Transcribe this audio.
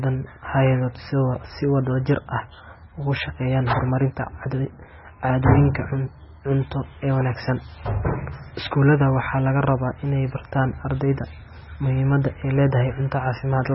hay’adood si wadajir ah uga shaqeeyaan horumarinta caadooyinka cunto ee wanaagsan. Iskuulada waxaa laga rabaa in ay bartaan ardayda muhiimadda ay leedahay cunto caafimaad